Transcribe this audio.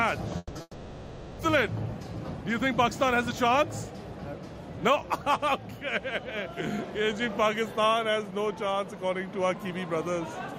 match? Zealand? Do you think Pakistan has a chance? No? okay. KG Pakistan has no chance according to our Kiwi brothers.